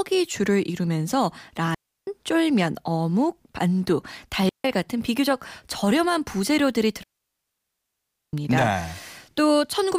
떡이 주를 이루면서 라면, 쫄면, 어묵, 반두, 달걀 같은 비교적 저렴한 부재료들이 차이점입니다. 네. 또